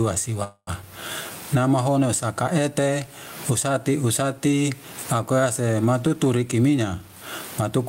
siwa, nama honu saka ete usatu usati akuese matutu rekimina,